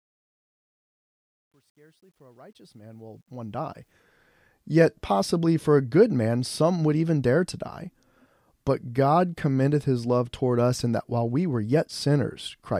through 11. For scarcely for a righteous man will one die, yet possibly for a good man some would even dare to die. But God commendeth his love toward us in that while we were yet sinners,